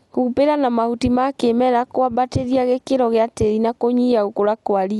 Humbĩra na mahuti ma kĩmerera kũambatĩria gĩkĩro gia tĩri na kũnyihia gũkũra kwa